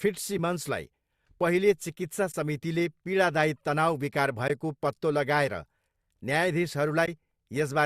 फिट्सिमन्सलाई पहिले चिकित्सा समितिले पीडादायी तनाउ विकार भएको पत्तो लगाएर न्यायाधीशहरूलाई यसबारे